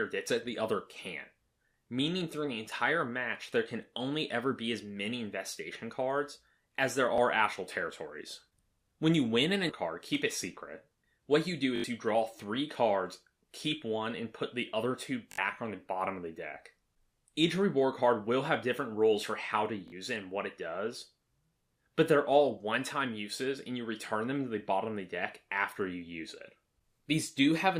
gets it, the other can. not Meaning, through the entire match, there can only ever be as many investigation cards as there are actual territories. When you win an card, keep it secret. What you do is you draw three cards, keep one, and put the other two back on the bottom of the deck. Each reward card will have different rules for how to use it and what it does, but they're all one time uses and you return them to the bottom of the deck after you use it. These do have